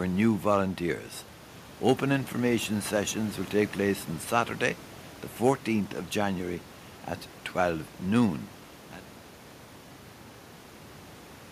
new volunteers. Open information sessions will take place on Saturday, the 14th of January at 12 noon, and on Wednesday, the 18th, at